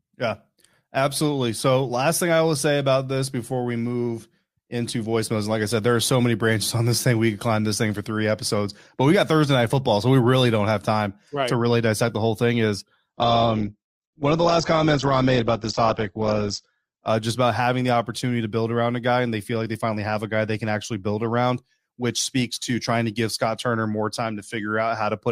Yeah, Absolutely. So, last thing I will say about this before we move into voicemails, like I said, there are so many branches on this thing. We could climb this thing for three episodes, but we got Thursday night football, so we really don't have time right. to really dissect the whole thing. Is um, one of the last comments Ron made about this topic was uh, just about having the opportunity to build around a guy, and they feel like they finally have a guy they can actually build around, which speaks to trying to give Scott Turner more time to figure out how to put